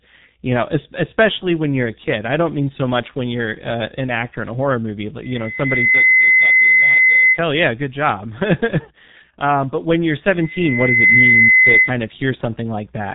You know, especially when you're a kid. I don't mean so much when you're uh, an actor in a horror movie. You know, somebody does a great job doing that. You're like, hell yeah, good job. Um, but when you're 17, what does it mean to kind of hear something like that